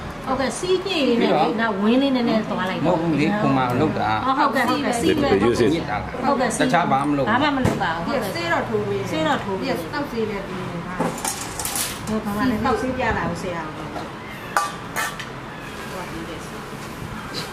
ဟုတ်ကဲ့စီးကြည့်နေတယ်နောက်ဝင်းလေးနည်းနည်းသွားလိုက်မဟုတ်ဘူးလေခုမှလုတ်တာဟုတ်ကဲ့ဟုတ်ကဲ့စီးပဲဟုတ်ကဲ့ဟုတ်ကဲ့တခြားဘာမလုပ်ဘာမှမလုပ်ပါဘူးဟုတ်ကဲ့စေးတော့ထိုးပြီးစေးတော့ထိုးပြီးတောက်စေးနဲ့ပြီးနေတာဟုတ်ပါပါလေတောက်စေးပြတာကိုဆရာအ